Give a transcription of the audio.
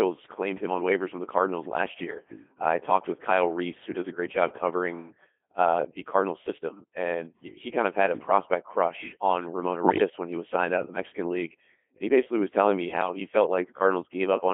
Orioles claimed him on waivers from the Cardinals last year. Uh, I talked with Kyle Reese, who does a great job covering uh, the Cardinal system, and he kind of had a prospect crush on Ramon Arias when he was signed out of the Mexican League. And he basically was telling me how he felt like the Cardinals gave up on